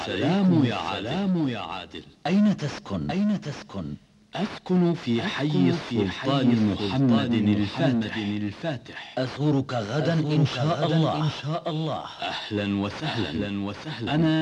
وعليكم السلام يا عادل أين تسكن؟ أسكن في حي السلطان محمد الفاتح أزورك غدا إن شاء الله أهلا وسهلا